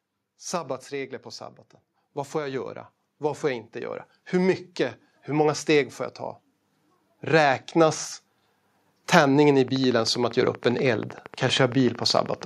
sabbatsregler på sabbaten. Vad får jag göra? Vad får jag inte göra? Hur mycket? Hur många steg får jag ta? Räknas tändningen i bilen som att göra upp en eld? Kan jag köra bil på sabbaten?